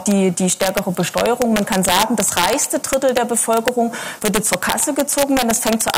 die, die stärkere Besteuerung. Man kann sagen, das reichste Drittel der Bevölkerung würde zur Kasse gezogen werden. Das fängt so